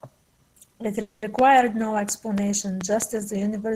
It required no explanation, just as the universe